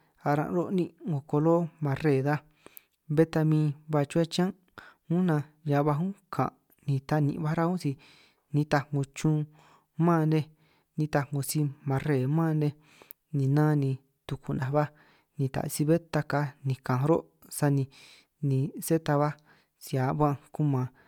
aran' ruhuo' níin' 'ngo kolor marre ta bé ta min ba chuhua chiñán únj, nan hiaj baj únj kan' ni ta nni' baj ruhua únj si nitaj 'ngo chun mán nej nitaj 'ngo si marre man nej, ni nan ni tuku'naj baj ni ta si bé ta kaj nikanj ruhuo' sani ni sé ta baj si ba'anj kuman